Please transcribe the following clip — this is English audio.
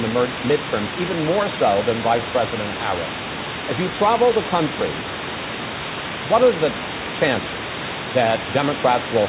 the midterms, even more so than Vice President Harris. As you travel the country, what are the chances that Democrats will